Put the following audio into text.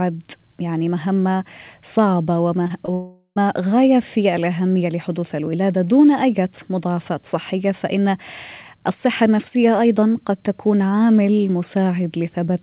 تعد يعني مهمة صعبة ومهمة غاية في الأهمية لحدوث الولادة دون أي مضاعفات صحية فإن الصحة النفسية أيضا قد تكون عامل مساعد لثبات